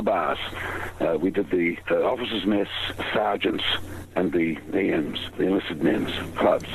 bars. Uh, we did the, the officers' mess, sergeants, and the EMs, the enlisted men's clubs.